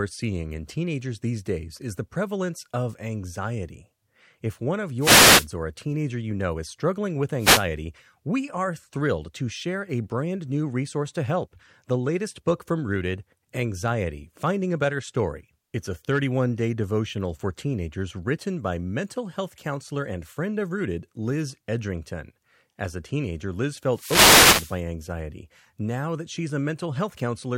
seeing in teenagers these days is the prevalence of anxiety. If one of your kids or a teenager you know is struggling with anxiety, we are thrilled to share a brand new resource to help the latest book from Rooted Anxiety Finding a Better Story. It's a 31 day devotional for teenagers written by mental health counselor and friend of Rooted, Liz Edrington. As a teenager, Liz felt overwhelmed by anxiety. Now that she's a mental health counselor,